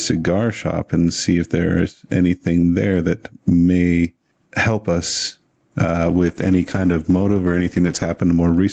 cigar shop and see if there is anything there that may help us uh, with any kind of motive or anything that's happened more